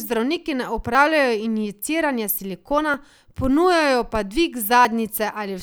zdravniki ne opravljajo injiciranja silikona, ponujajo pa dvig zadnjice ali